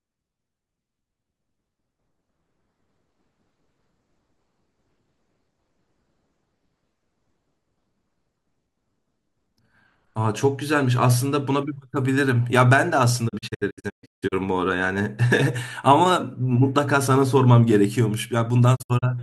aa, çok güzelmiş. Aslında buna bir bakabilirim. Ya ben de aslında bir şeyler izlemek istiyorum bu ara yani. Ama mutlaka sana sormam gerekiyormuş. Ya bundan sonra